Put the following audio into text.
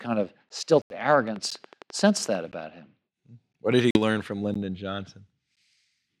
kind of stilted arrogance, sensed that about him. What did he learn from Lyndon Johnson?